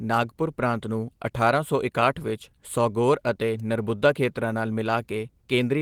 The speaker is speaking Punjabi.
ਨਾਗਪੁਰ ਪ੍ਰਾਂਤ ਨੂੰ ਅਠਾਰਾਂ ਸੌ ਇਕਾਹਠ ਵਿੱਚ, ਸੌਗੋਰ ਅਤੇ ਨਰਬੁੱਦਾ ਖੇਤਰਾਂ ਨਾਲ ਮਿਲਾ ਕੇ ਕੇਂਦਰੀ